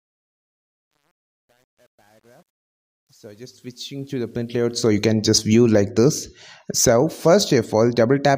uh, here there's a paragraph so just switching to the print layout so you can just view like this so first of all double tap